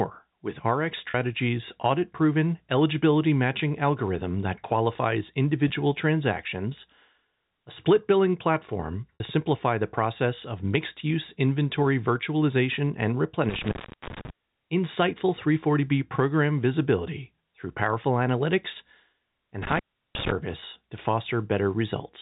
more with RX Strategy's audit proven eligibility matching algorithm that qualifies individual transactions, a split billing platform to simplify the process of mixed use inventory virtualization and replenishment, insightful 340B program visibility through powerful analytics, and service to foster better results.